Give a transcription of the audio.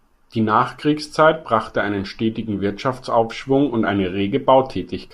Die Nachkriegszeit brachte einen stetigen Wirtschaftsaufschwung und eine rege Bautätigkeit.